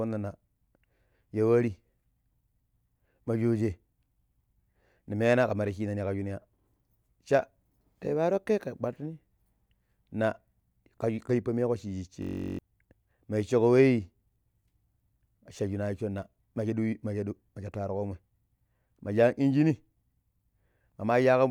fonna na ya worri ma shooje ni ena ka mar shina ni ka shuniaa sha ta yu paro ke pkwatini na ka kayipa mego shigi shina ma ishigo wai shashuna ishon ma shadu ma shadu ma shatu ar komoi ma shan enginii mama kampidi